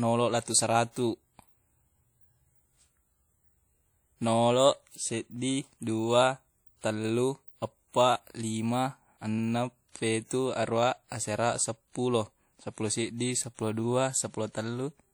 noloq lettuq saratu noloq seddi dua tellu eppa lima enneng fetu aruwa asera seppulo seppulo seddi seppulo dua seppulo tellu